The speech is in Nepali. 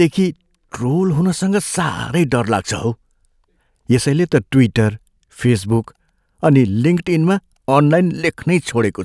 ट्रोल हुनसँग साह्रै डर लाग्छ हौ। यसैले त ट्विटर, फेसबुक अनि लिङ्कडइनमा अनलाइन लेख्नै छोडेको